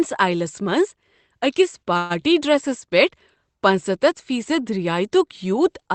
aisles منٛز أکس party dresses پیٹھ پنژستَتھ فی صد رِیایتُک یوٗت